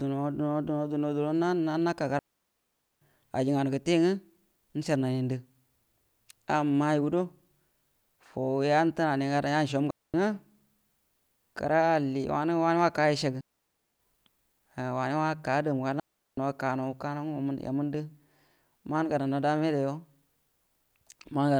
duno duno duno guəro nan nganu gəte ngwə nəcəar nanin du amma yu go da faw yan tuna nigadan bom gwa kəra alli ga wanə waka’a yəcəagu wanə waka, damu kanaw kanaw ga yaməndə mangadanaw damedə yu, manga